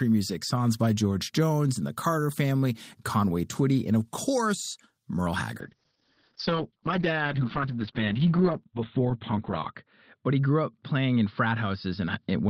music. Songs by George Jones and the Carter family, Conway Twitty, and of course, Merle Haggard. So, my dad, who fronted this band, he grew up before punk rock, but he grew up playing in frat houses. And uh, when